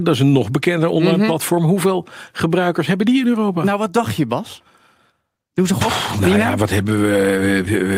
dat is een nog bekender online mhm. platform. Hoeveel gebruikers hebben die in Europa? Nou, wat dacht je, Bas? Doe ze goed. nou ja, wat hebben we? Eh,